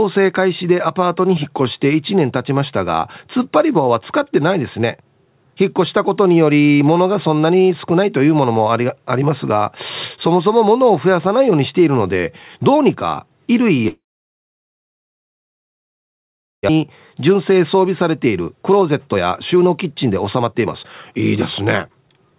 棲開始でアパートに引っ越して1年経ちましたが突っ張り棒は使ってないですね引っ越したことにより物がそんなに少ないというものもありありますがそもそも物を増やさないようにしているのでどうにか衣類に純正装備されているクローゼットや収納キッチンで収まっていますいいですね